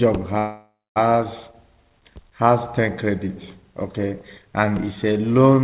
job has has 10 credits okay and it's a loan